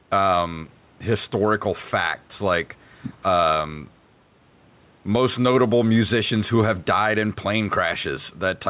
um, historical facts, like um, most notable musicians who have died in plane crashes, that